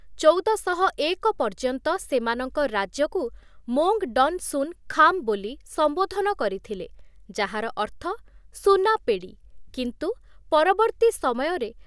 ଚଉଦଶହ ଏକ ପର୍ଯ୍ୟନ୍ତ ସେମାନଙ୍କ ରାଜ୍ୟକୁ 'ମୋଙ୍ଗ୍‌ ଡନ୍ ଶୁନ୍ ଖାମ୍‌' ବୋଲି ସମ୍ବୋଧନ କରିଥିଲେ, ଯାହାର ଅର୍ଥ ସୁନା ପେଡ଼ି, କିନ୍ତୁ ପରବର୍ତ୍ତୀ ସମୟରେ